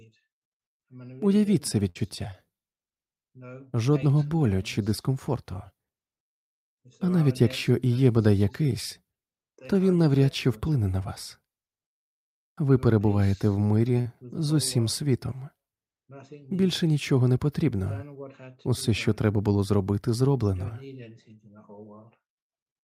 Уявіть це відчуття жодного болю чи дискомфорту. А навіть якщо і є бодай якийсь, то він навряд чи вплине на вас. Ви перебуваєте в мирі з усім світом. Більше нічого не потрібно. Усе, що треба було зробити, зроблено.